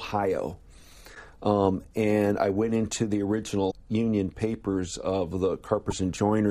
Ohio. Um, and I went into the original union papers of the Carpenters and Joiners